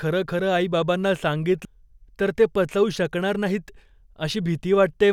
खरंखरं आई बाबांना सांगितलं तर ते पचवू शकणार नाहीत अशी भीती वाटतेय